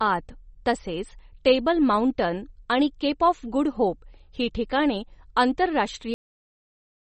अआत तसेच Table Mountain आणि Cape of Good Hope ही ठिकाणे आंतरराष्ट्रीय